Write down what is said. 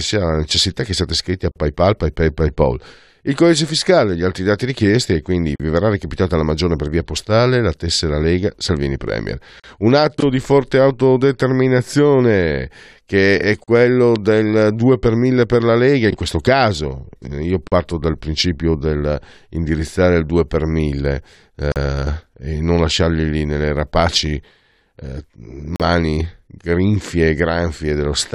sia la necessità che siate iscritti a PayPal, PayPal, PayPal. Il codice fiscale, gli altri dati richiesti e quindi vi verrà recapitata la maggiore per via postale, la tessera Lega, Salvini Premier. Un atto di forte autodeterminazione che è quello del 2 per 1000 per la Lega, in questo caso eh, io parto dal principio dell'indirizzare il 2 per 1000. Eh, e non lasciarli lì nelle rapaci eh, mani grinfie e granfie dello